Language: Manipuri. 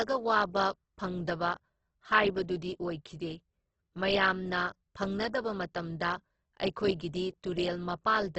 ꯋꯥꯕ ꯐꯪꯗꯕ ꯍꯥꯏꯕꯗꯨꯗꯤ ꯑꯣꯏꯈꯤꯗꯦ, ꯃꯌꯥꯝꯅ ꯐꯪꯅꯗꯕ ꯃꯇꯝꯗ ꯑꯩꯈꯣꯢꯒꯤꯗꯤ ꯇꯨꯔꯦꯜ ꯃꯄꯥꯜꯗ